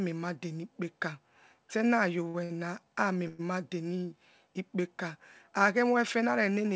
denikpeka otnayowena amoiimade nikpeka akheke moi ehenarenenirigho